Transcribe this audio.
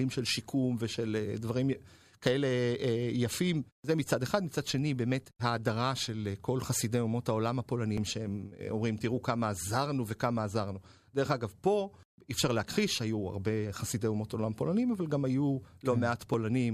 של שיקום ושל אה, דברים כאלה אה, יפים. זה מצד אחד, מצד שני באמת ההדרה של אה, כל חסידי אומות העולם הפולנים שהם אומרים, תראו כמה עזרנו וכמה עזרנו. דרך אגב, פה אי אפשר להכחיש, היו הרבה חסידי אומות עולם פולנים, אבל גם היו לא כן. לא מעט פולנים,